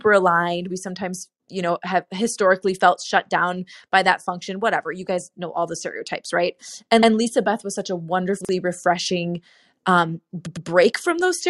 aligned we sometimes you know have historically felt shut down by that function whatever you guys know all the stereotypes right and lisa beth was such a wonderfully refreshing um, break from those